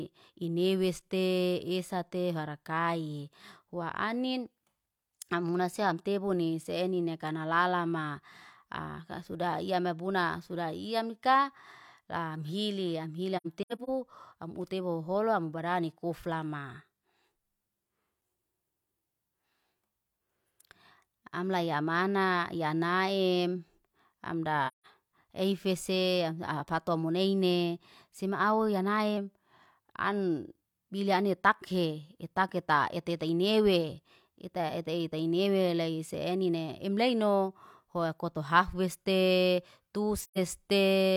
Hineweste, esate, farakai. Wa anin am huna se am tebuni se enene kanalalama. Aa ka suda iyame buna suda iyam nika. Lam hili, am hili am tebu, am utebu holo am mubaranik uflama. am lam ya amana, ya naem amda eifese, am fatomuneine. Se meauw ya naem an bilianet takhe e taketa eta eta inewe. Eta eta eta inewe lei se eni ne, emleino hoa koto hafeste, tuseste